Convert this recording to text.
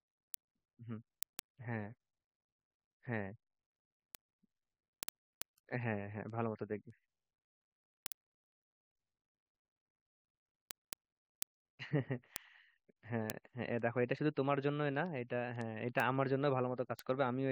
হুম হ্যাঁ হ্যাঁ হ্যাঁ হ্যাঁ ভালো মতো দেখবে হ্যাঁ হ্যাঁ এ দেখো এটা শুধু তোমার জন্যই না এটা হ্যাঁ এটা আমার জন্য ভালো মতো কাজ করবে আমিও